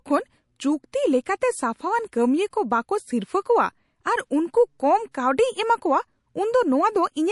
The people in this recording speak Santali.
ᱡᱚᱠᱷᱚᱱ ᱪᱩᱠᱛᱤ ᱞᱮᱠᱟᱛᱮ ᱥᱟᱯᱷᱟᱣᱟᱱ ᱠᱟᱹᱢᱤᱭᱟᱹ ᱠᱚ ᱵᱟᱠᱚ ᱥᱤᱨᱯᱷᱟᱹ ᱠᱚᱣᱟ ᱟᱨ ᱩᱱᱠᱩ ᱠᱚᱢ ᱠᱟᱹᱣᱰᱤᱭ ᱮᱢᱟ ᱠᱚᱣᱟ ᱩᱱ ᱫᱚ ᱱᱚᱶᱟ ᱫᱚ ᱤᱧᱮ